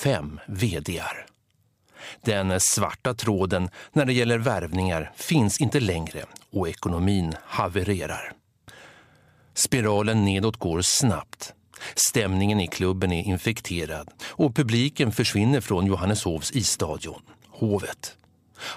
fem VDR. Den svarta tråden när det gäller värvningar finns inte längre och ekonomin havererar. Spiralen nedåt går snabbt. Stämningen i klubben är infekterad och publiken försvinner från Johanneshovs isstadion, Hovet.